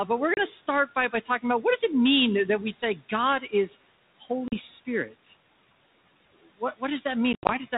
but we're going to start by, by talking about what does it mean that we say God is Holy Spirit? what, what does that mean? Why does that